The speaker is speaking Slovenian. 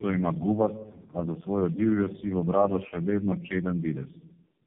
ima gubast, a za svojo divjo sivo brado še vedno čeden videz.